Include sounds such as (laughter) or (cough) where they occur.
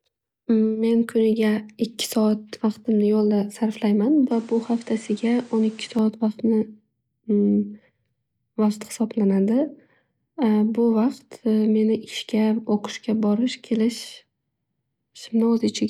(hesitation) Men kuniga ikki soat vaqtimni yo'lla sarflayman. Va bu haftasiga o'n ikki soat vaqtni (hesitation) vaqt hisobanadi. (hesitation) Bu vaqt (hesitation) meni ishga o'qishga borish kelishimni o'z ichiga